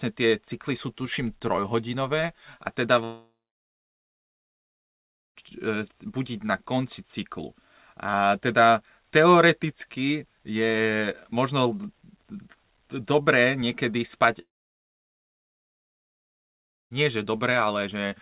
tie cykly sú tuším trojhodinové a teda konč- e, budiť na konci cyklu. A teda teoreticky je možno dobré niekedy spať nie, že dobré, ale že